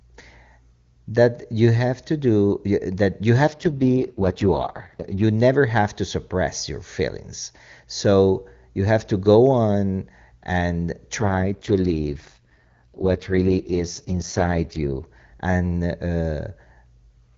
That you have to do, that you have to be what you are. You never have to suppress your feelings. So you have to go on and try to live what really is inside you. And uh,